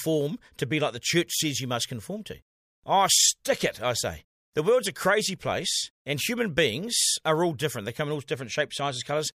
conform to be like the church says you must conform to. Oh, stick it, I say. The world's a crazy place, and human beings are all different. They come in all different shapes, sizes, colours.